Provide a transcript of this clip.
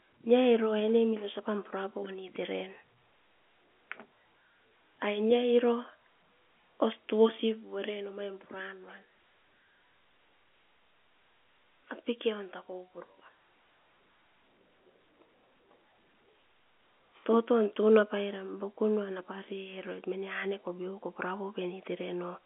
nia osa pan aine min ai nia os tuosi pu eram omain puran, apikian tapo puron toton tunapai ran bokunan apare eroit. Mine aneko biovoko pura pupenit eren no.